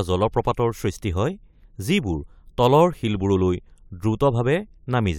জলপ্ৰপাতৰ সৃষ্টি হয় যিবোৰ তলৰ শিলবোৰলৈ দ্ৰুতভাৱে নামি